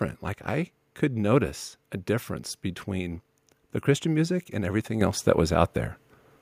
Like I could notice a difference between the Christian music and everything else that was out there.